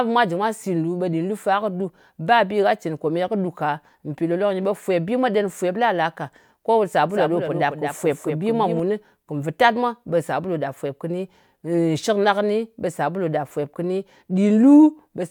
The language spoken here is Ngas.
ɓe mwa sit nlù ɓe nɗin lu fa kɨ ɗu. ba bɨ ghà cɨn kòmèye lu fa kɨ ɗu ka. Mpì lòlok nyi ɓe bi mwa ɗen fwep lala ka. Ko sàbulu ɗa ɗo pò ɗàp kɨ fwèp kɨ bi mwa munɨ. Vɨ̀tat mwa ɓe sàbulu ɗap shwep kɨni. Nshɨkna kɨni ɓe sabulu ɗap fwèp kɨni. Ɗin lu, ɓe